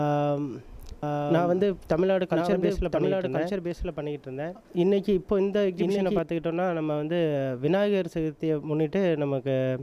நான் வந்து தமிழ்நாடு கல்ச்சர் பேஸில் பண்ணிக்கிட்டு இருந்தேன் இன்றைக்கி இப்போ இந்த எக்ஸிபிஷனை பார்த்துக்கிட்டோன்னா நம்ம வந்து விநாயகர் சதுர்த்தியை முன்னிட்டு நமக்கு